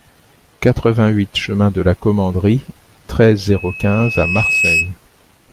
quatre-vingt-huit chemin de la Commanderie, treize, zéro quinze à Marseille